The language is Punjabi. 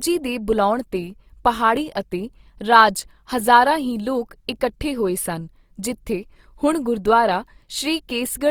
ਜੀ ਦੇ ਬੁਲਾਉਣ 'ਤੇ ਪਹਾੜੀ ਅਤੇ ਰਾਜ ਹਜ਼ਾਰਾਂ ਹੀ ਲੋਕ ਇੱਕਠੇ ਹੋਏ ਸਨ, ਜਿੱਥੇ ਹੁਣ ਗੁਰਦੁਆਰਾ ਸ਼੍ਰੀ ਕੇਸਗੜ੍ਹ